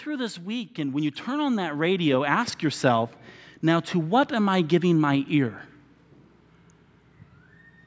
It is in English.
through this week, and when you turn on that radio, ask yourself now, to what am I giving my ear?